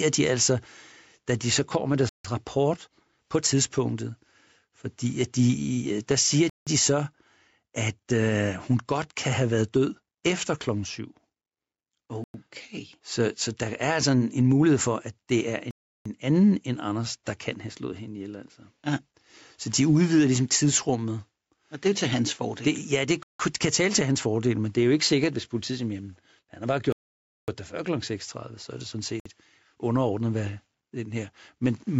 de altså, da de så kommer med deres rapport på tidspunktet, fordi at de, der siger de så, at øh, hun godt kan have været død efter klokken syv. Okay. Så, så der er altså en, en mulighed for, at det er en anden end Anders, der kan have slået hende ihjel. Altså. Ja. Så de udvider ligesom tidsrummet. Og det er til hans fordel. Det, ja, det kan tale til hans fordel, men det er jo ikke sikkert, hvis politiet siger, jamen, han har bare gjort det før kl. 6.30, så er det sådan set underordnet, hvad den her. Men,